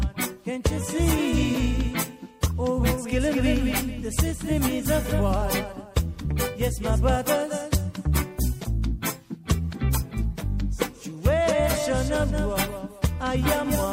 can't you see? Oh, it's killing me. The system is a fraud. Yes, my brothers. Situation I am